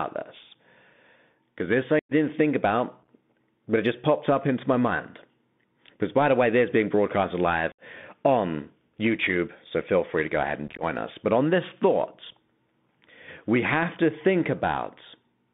this, because there's something didn't think about, but it just popped up into my mind. Because, by the way, there's being broadcasted live on YouTube, so feel free to go ahead and join us. But on this thought, we have to think about